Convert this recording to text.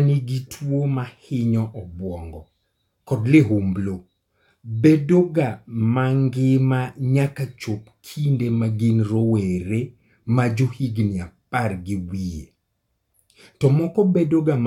nigi tuwo mahinyo obwongo kod liumblu bedoga ma ngima nyaka chop kinde ma gin rowere ma johigini apar gi wiye, to moko bedoga